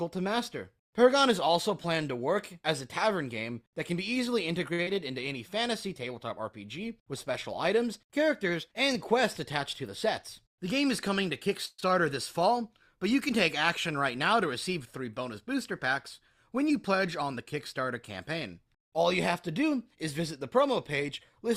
to master. Paragon is also planned to work as a tavern game that can be easily integrated into any fantasy tabletop RPG with special items, characters, and quests attached to the sets. The game is coming to Kickstarter this fall, but you can take action right now to receive three bonus booster packs when you pledge on the Kickstarter campaign. All you have to do is visit the promo page